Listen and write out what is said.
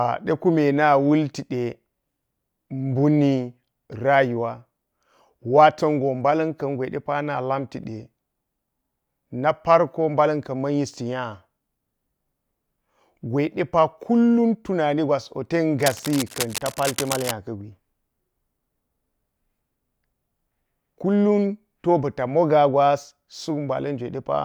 A ɗe kume na wultie buni rayuwa watongo balmkan depa na lamtide na farko balamkan man yishi nya, gwedepa kullum tunani gwaswo ten gasi kanta alte mal nya kagwi. Kullum to but mogagwas suk balan juwe depa